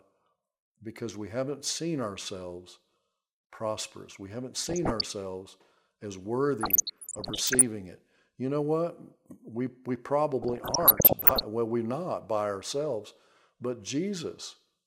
because we haven't seen ourselves prosperous. We haven't seen ourselves as worthy of receiving it you know what? We, we probably aren't, by, well, we're not by ourselves, but Jesus